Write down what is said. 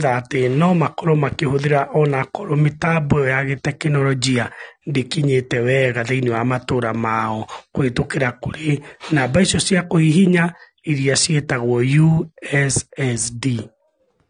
atĩ nomakorũo makĩhũthĩra onakorũo mĩtambo ya gĩ-gĩ teknolojia ndĩkinyĩte wega thĩiniĩ wa matũra mao, kũhĩtũkĩra kũrĩ namba icio cia kũhihinya, iria ciĩtagũo USSD.